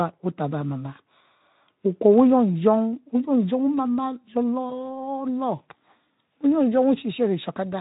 gbal wu tabo e' mama wukuo wuyuong young wumama ilololo wu yung young wu shi shero eshuakada.